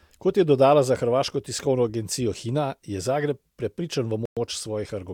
Kot je dodala za hrvaško tiskovno agencijo Hina, je Zagreb prepričan v moč svojih